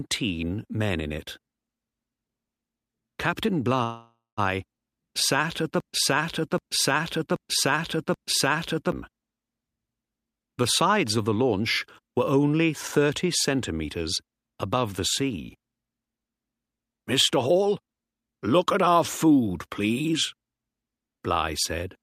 nineteen men in it. Captain Bligh sat at the men. The sides of the launch were only thirty centimetres above the sea. Mr. Hall, Look at our food, please, Bligh said.